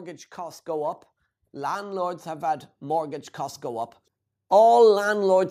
mortgage costs go up Landlords have had mortgage costs go up. All landlords